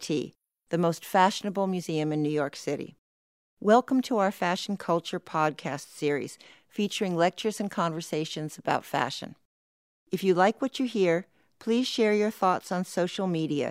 FIT, the most fashionable museum in New York City. Welcome to our Fashion Culture podcast series, featuring lectures and conversations about fashion. If you like what you hear, please share your thoughts on social media